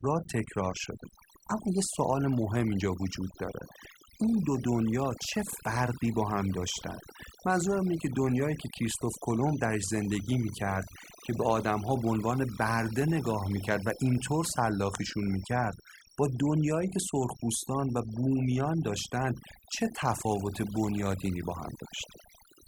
تکرار شده اما یه سوال مهم اینجا وجود داره این دو دنیا چه فرقی با هم داشتند؟ منظورم اینه که دنیایی که کریستوف کلمب درش زندگی میکرد که به آدمها به عنوان برده نگاه میکرد و اینطور سلاخیشون میکرد با دنیایی که سرخپوستان و بومیان داشتند چه تفاوت بنیادینی با هم داشت